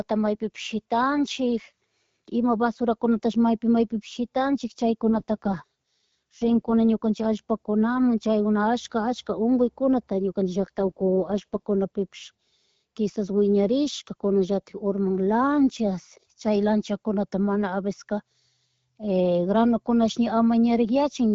maypish shitanchik ima basurakunatash maypi, maypish shitanchik chaykunataka rinkuna ñukanchik allpakunaman chaykuna, ashka, ashka unguykunata ñukanchik llackta uku allpakunapipish kishas wiñarishkaka kunanllatik urman lanchas chay lanchakunata mana aveceska granukunash ña amakñariyachik